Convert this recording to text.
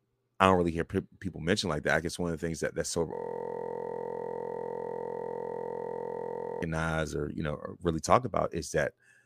I don't really hear p- people mention like that. I guess one of the things that that's so recognize or you know or really talk about is that